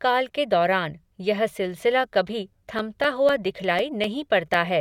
के दौरान, यह सिलसिला कभी, थमता हुआ दिखलाई नहीं पड़ता है